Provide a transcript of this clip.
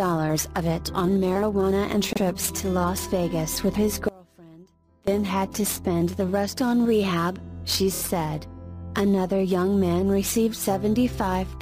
of it on marijuana and trips to Las Vegas with his then had to spend the rest on rehab, she said. Another young man received $75,000